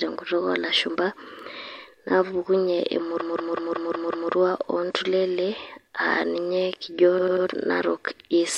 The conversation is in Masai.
tenkut oolashumba napukunyie emuru oo ntulele aa ninye kijo narok east